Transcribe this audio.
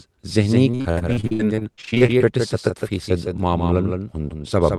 ذہنی خرٲبی ہندین شیٹھ پیٹھ سَتتھ فی صد معملن ہٗند سبب